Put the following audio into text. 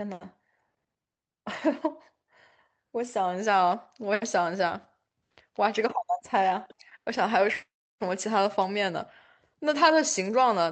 呐，我想一下啊，我想一下，哇，这个好难猜啊！我想还有什么其他的方面呢？那它的形状呢？